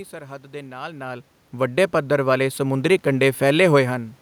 ਸਰਹੱਦ ਦੇ ਨਾਲ ਨਾਲ ਵੱਡੇ ਪੱਥਰ ਵਾਲੇ ਸਮੁੰਦਰੀ ਕੰਢੇ ਫੈਲੇ ਹੋਏ ਹਨ।